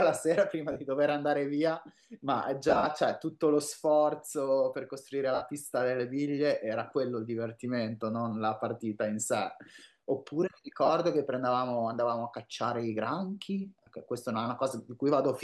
la sera prima di dover andare via, ma già cioè, tutto lo sforzo per costruire la pista delle biglie era quello il divertimento, non la partita in sé. Oppure mi ricordo che prendevamo- andavamo a cacciare i granchi, ecco, questa non è una cosa di cui vado